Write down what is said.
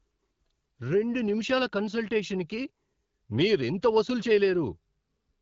రెండు నిముషాల కన్సల్టేషన్కి మీరింత వసూలు చెయ్యలేరు!